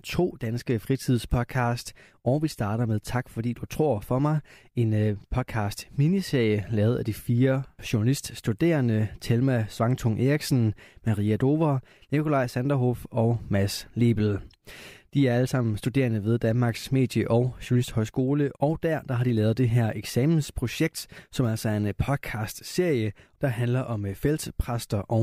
to danske fritidspodcast. Og vi starter med Tak, fordi du tror for mig. En podcast miniserie lavet af de fire journaliststuderende Telma Svangtung Eriksen, Maria Dover, Nikolaj Sanderhof og Mads Lebel. De er alle sammen studerende ved Danmarks Medie- og Journalisthøjskole, og der, der har de lavet det her eksamensprojekt, som er altså er en øh, podcast-serie, der handler om øh, feltpræster og